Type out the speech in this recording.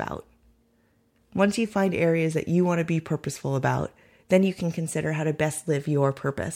about? Once you find areas that you want to be purposeful about, then you can consider how to best live your purpose.